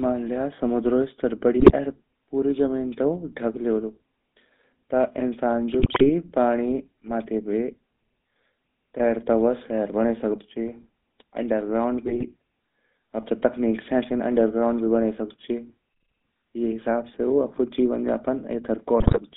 मान लया समुद्रो स्तर बड़ी अर पूरा जमीन ते उ धक् दयोलू ता इंसान जु ची पाणी माथि बे तैरता हुआ शहर बड़े सकदु ची अर अंडरग्राउंड भी अब ता तकनीके छे छिन अर ये हिसाब से उ अप्रु जीवन व्यापन एथर कोर सकदु ची।